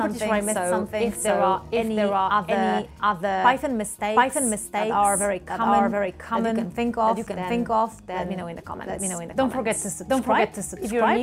pretty sure I missed something, so if there are any other Python mistakes that are very common that you can think of, then let me know in the comments. Don't forget to subscribe